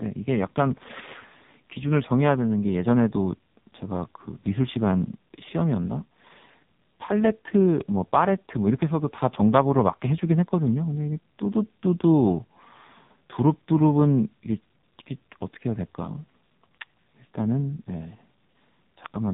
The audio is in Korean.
이게 약간 기준을 정해야 되는 게 예전에도 제가 그 미술 시간 시험이었나? 팔레트 뭐 파레트 뭐 이렇게 써도 다 정답으로 맞게 해주긴 했거든요. 근데 이게 뚜두뚜두 두릅두릅은 이게, 이게 어떻게 해야 될까? 일단은 네. 잠깐만